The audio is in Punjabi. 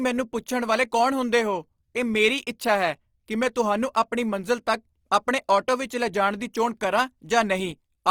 ਮੈਨੂੰ ਪੁੱਛਣ ਵਾਲੇ ਕੌਣ ਹੁੰਦੇ ਹੋ? ਇਹ ਮੇਰੀ ਇੱਛਾ ਹੈ ਕੀ ਮੈਂ ਤੁਹਾਨੂੰ ਆਪਣੀ ਮੰਜ਼ਿਲ ਤੱਕ ਆਪਣੇ ਆਟੋ ਵਿੱਚ ਲਿਜਾਣ ਦੀ ਚੋਣ ਕਰਾਂ ਜਾਂ ਨਹੀਂ